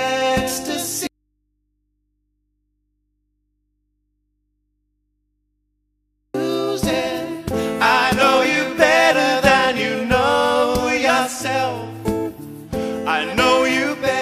yourself. I know you